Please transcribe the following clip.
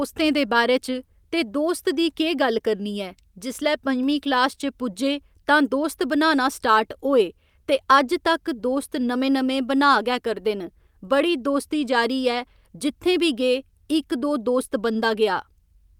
दोस्तें दे बारै च ते दोस्त दी केह् गल्ल करनी ऐ जिसलै पंञमीं क्लास च पुज्जे तां दोस्त बनाना स्टार्ट होए ते अज्ज तक्क दोस्त नमें नमें बना गै करदे न बड़ी दोस्ती यारी ऐ जित्थें बी गे इक्क दौ दोस्त बनदा गेआ